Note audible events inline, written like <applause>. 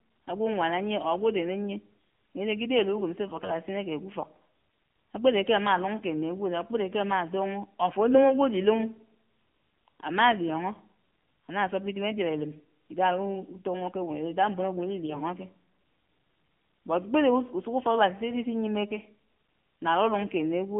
ágwoñwán áyié or ágwodén áyié, áyédé kídéhé éluwém sé áfokár'ásinékéd k'ufók, ákpédé k'ámá áluñ kéd nné ágwo, ákpédé k'ámá áduñó or áfo álòmò ágwo dé ílòmò, ámálióñó áná sóp'ídém ádiád élém ídáhá <unintelligible> utuñó ké <unintelligible> ídáhá mbonágwo élilióñó ké, bót kpédé usuk ufókáwási sídís'íyiméké ná áruruñ kéd nné